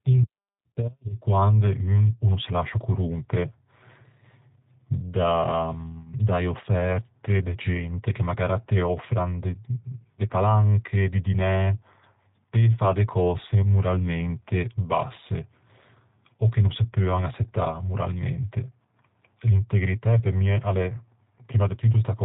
l'é quande un o no se lascia corrompe da-da-e offerte de gente che magara te òffran de-de palanche, di dinæ, pe fâ de cöse moralmente basse ò che no se peuan açettâ moralmente. L'integritæ pe mi a l'é primma de tutto sta